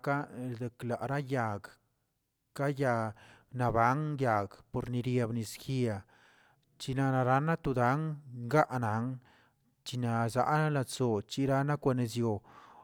gakan el declara yag, ka ya naban yag pornibria nisyira chinaranatoda dan ngaanan chnazalə lo chsoo ochinara lo kwezioꞌ